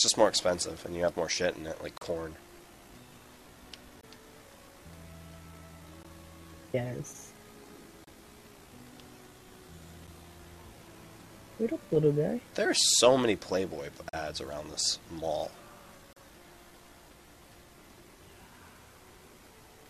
just more expensive, and you have more shit in it, like corn. Yes. Wait up, little guy. There are so many Playboy ads around this mall.